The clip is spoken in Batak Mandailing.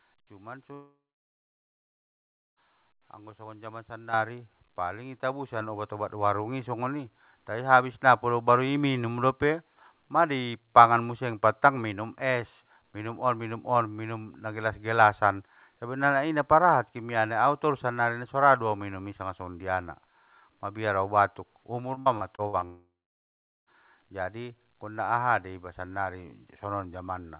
Cuman songondia anggo songon jaman sannari, paling itabusan obat obat warungi songoni, tai abis, baru iminum dope ma dipanggan muse pattang minum es, minum on minum on minum nagelas gelasan. Sebenarna i naparahan kimiana i au torus sannari nasorado aui minumi sanga songondiana, mabiar au batuk, umur mang matobang jadi angkon na aha dei iba sannari sonon jamanna.